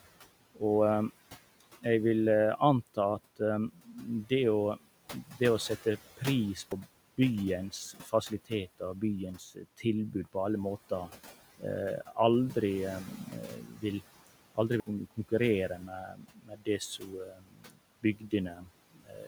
Og jeg vil anta at det å det å sette pris byens fasiliteter og byens tilbud på alle måter, aldri vil aldri kunne konkurrere med med det som bygdene